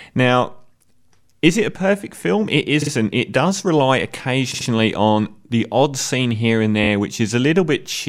Now, is it a perfect film? It isn't. It does rely occasionally on the odd scene here and there, which is a little bit